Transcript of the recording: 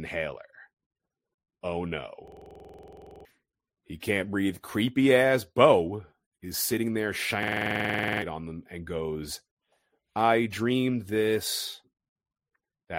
inhaler. Oh no. He can't breathe. Creepy ass Bo is sitting there shining on them and goes, I dreamed this. That's